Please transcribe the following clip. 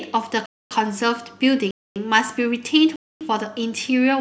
of the conserved building must be retained while interior